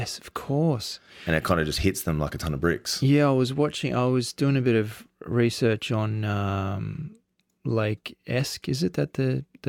of course. And it kind of just hits them like a ton of bricks. Yeah, I was watching. I was doing a bit of research on um, Lake Esk. Is it that the the